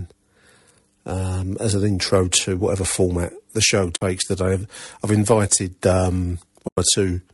um, as an intro to whatever format the show takes That I've, I've invited um, one or two